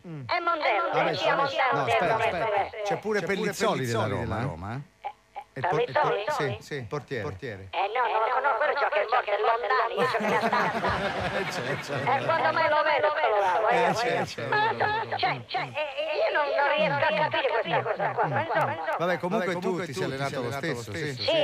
mm. È Mondello, Vabbè, Lucia Mondello no, dei aspetta. Promessi. Eh. C'è pure Pellizzoli della Roma, eh? eh Pellizzoli? Por- sì, il portiere. Eh no, non lo conosco, quello gioca in morte, è lontano, io gioco in attacco. E eh, certo. Eh, allora. Eh, quando mai lo vedo quello là, Eh certo. Allora. Ma so, cioè, mm io non, non riesco a mm. capire questa mm. cosa qua, ma mm. insomma. Vabbè, comunque tu ti sei allenato lo stesso, sì?